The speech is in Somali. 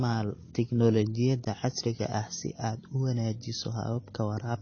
tignoolajiyada casriga ah si aad u wanaajiso hababka waraabka.